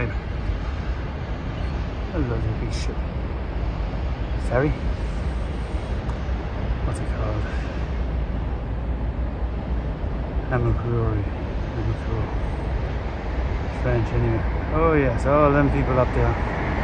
I love big ship ferry what's it called Amicuri Amicuri French anyway oh yes all them people up there